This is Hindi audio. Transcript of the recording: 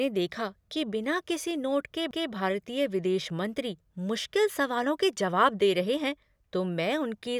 देखा कि बिना किसी नोट के भारतीय विदेश मंत्री मुश्किल सवालों के जवाब दे रहे हैं तो मैं उनकी